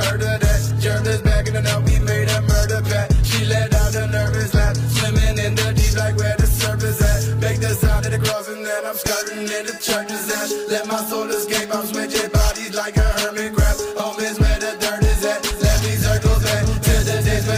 heard of that. Jerk this back in the night, we made a let out a nervous laugh, swimming in the deep like where the surface at. Make the sound of the cross and then I'm in the church's ash. Let my soul escape, I'm switching bodies like a hermit crab. Home is where the dirt is at. Let me circle back to the days when